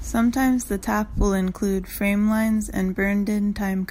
Sometimes the tap will include frame lines and burned in timecode